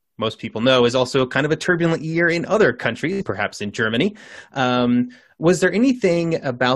most people know, is also kind of a turbulent year in other countries, perhaps in Germany. Um, was there anything about